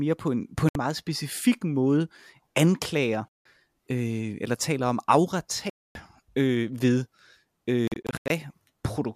mere på en, på meget specifik måde anklager, øh, eller taler om auratab øh, ved øh, re